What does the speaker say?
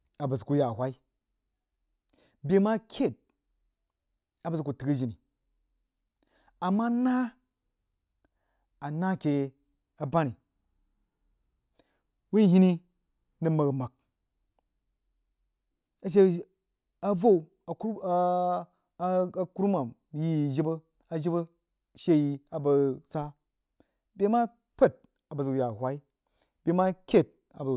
a zəg ku ya whai beh ma khaid a bəg zəg ku tag jini ama na, ana keh a banni wuin hini rig mak-mak a she avau a kunu mam yi yi jibbə, a jibbə sheeyi a bəg sabeh ma pad a bəg zəgwuh ya whoi, beh ma kheid a bəg